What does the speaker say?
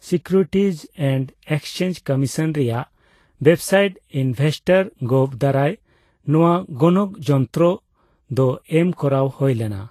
Securities and exchange commission ᱨᱮᱭᱟᱜ website investor ᱜᱚᱵᱷ ᱫᱟᱨᱟᱭ ᱱᱚᱣᱟ ᱜᱚᱱᱚᱠ ᱡᱚᱱᱛᱚᱨᱚ ᱫᱚ ᱮᱢ ᱠᱚᱨᱟᱣ ᱦᱳᱭ ᱞᱮᱱᱟ ᱾